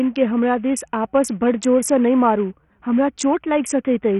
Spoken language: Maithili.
के हमरा दिस आपस बड्ड जोरसँ नहि मारू। हमरा चोट लागि सकैत अछि।